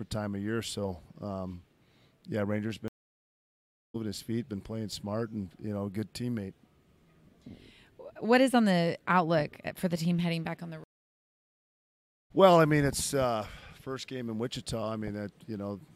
time of year, so um, yeah, Ranger's been moving his feet, been playing smart, and you know, good teammate. What is on the outlook for the team heading back on the Well, I mean, it's uh, first game in Wichita, I mean that you know